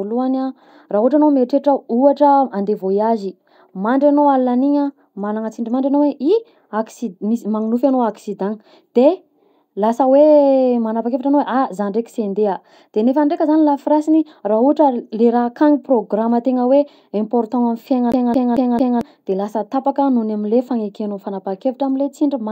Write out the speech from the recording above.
voalohany raha ohatra anao mieritreritra ohatra andeha voyage, mandry enao alinan'igny manana tsindrimandry anao hoe i acci- misy magnonofy anao accident de lasa hoe manapa-kevitra anao ah zah ndraiky sy andeha de nefany ndraika zany lafirasiny raha ohatra le raha akagny programa tegna hoe important amy fiaignanao de lasa tapaka noho ny fanekenao fanapahan-kevitra am'le tsindrimandry.